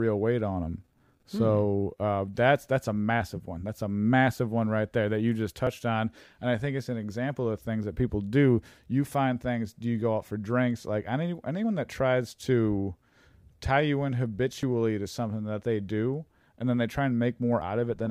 real weight on them so mm-hmm. uh, that's that's a massive one. That's a massive one right there that you just touched on, and I think it's an example of things that people do. You find things. Do you go out for drinks? Like any anyone that tries to tie you in habitually to something that they do and then they try and make more out of it than